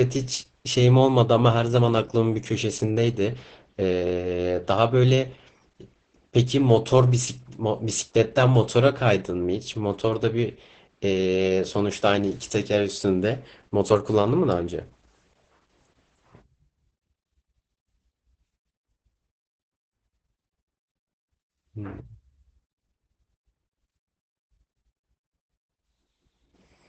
hiç şeyim olmadı ama her zaman aklımın bir köşesindeydi. Ee, daha böyle Peki motor bisik- mo- bisikletten motora kaydın mı hiç? Motorda bir eee, sonuçta aynı iki teker üstünde motor kullandın mı daha önce? Hmm.